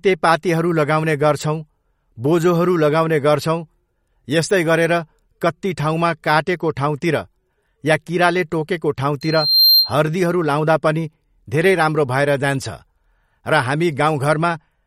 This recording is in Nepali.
तितेपातीहरू लगाउने गर्छौँ, बोझोहरू लगाउने गर्छौँ यस्तै गरेर कत्ति ठाउँमा काटेको ठाउँतिर या किराले टोकेको ठाउँतिर हर्दीहरू लाउँदा पनि धेरै राम्रो भएर जान्छ र हामी गाउँघरमा